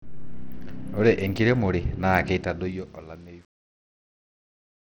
ore enkiremore naa keitadoyio olameyu